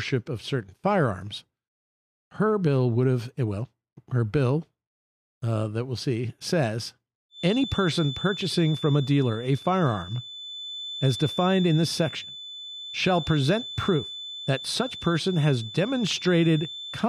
ownership of certain firearms, her bill would have, eh, well, her bill uh, that we'll see says any person purchasing from a dealer a firearm as defined in this section shall present proof that such person has demonstrated